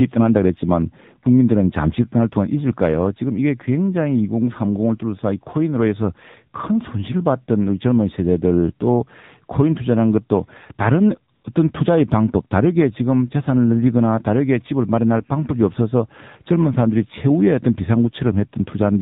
떠난다 그랬지만 국민들은 잠시 떠날 동안 잊을까요? 지금 이게 굉장히 2030을 둘러싸이 코인으로 해서 큰 손실을 봤던 우리 젊은 세대들 또 코인 투자한 것도 다른 어떤 투자의 방법, 다르게 지금 재산을 늘리거나 다르게 집을 마련할 방법이 없어서 젊은 사람들이 최후의 어떤 비상구처럼 했던 투자인데